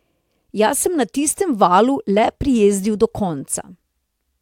Jaz sem na tistem valu le prijezdil do konca.